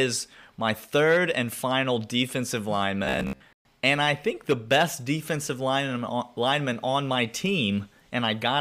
is my third and final defensive lineman, and I think the best defensive lineman lineman on my team, and I got